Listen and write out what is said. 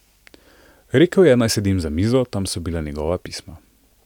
Rekel je, naj sedem za mizo, tam so bila njegova pisma.